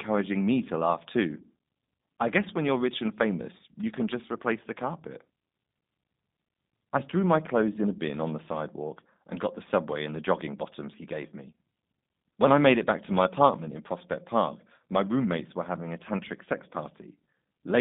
encouraging me to laugh too. I guess when you're rich and famous, you can just replace the carpet. I threw my clothes in a bin on the sidewalk and got the subway and the jogging bottoms he gave me. When I made it back to my apartment in Prospect Park, my roommates were having a tantric sex party.